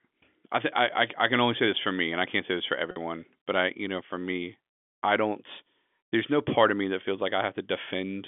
I, th- I I can only say this for me, and I can't say this for everyone, but I you know for me, I don't. There's no part of me that feels like I have to defend